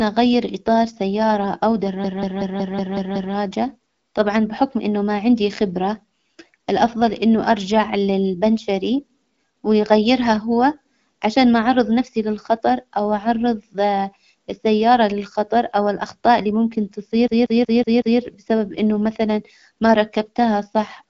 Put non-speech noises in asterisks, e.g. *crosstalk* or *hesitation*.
أغير إطار سيارة أو دراجة، طبعا بحكم إنه ما عندي خبرة الأفظل إنه أرجع للبنشري ويغيرها هو، عشان ما أعرظ نفسي للخطر أو أعرظ *hesitation* السيارة للخطر أو الأخطاء اللي ممكن تصير بسبب إنه مثلا ما ركبتها صح